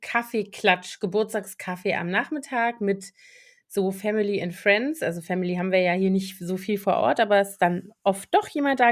Kaffeeklatsch, Geburtstagskaffee am Nachmittag mit so Family and Friends. Also Family haben wir ja hier nicht so viel vor Ort, aber es ist dann oft doch jemand da